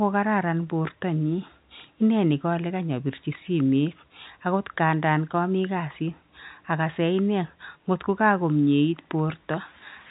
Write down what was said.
kamagogaran bortonyin. Ineni kale inapirchi simet agot kandan kami kasit agasen inne ngotko kagomieit borto